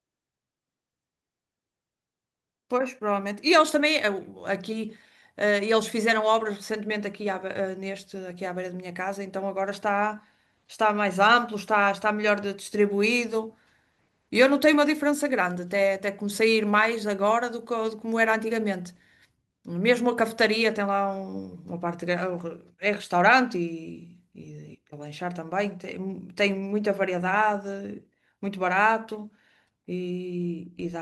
Pois, provavelmente. E eles também, eh, o- aqui, eh, eles fizeram obras recentemente aqui, à, be- eh, neste, aqui à beira da minha casa, então agora está, está mais amplo, está, está melhor de- distribuído. E eu notei uma diferença grande, até, até comecei a ir mais agora do que do como era antigamente. Mesmo a cafetaria tem lá um- uma parte, gra- é restaurante e, e, e lanchar também, tem, tem muita variedade, muito barato e, e, dá-